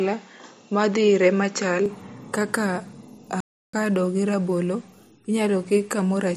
ma dhire machal. Kaka avokado gi rabolo, inyalo kik kamorachiel,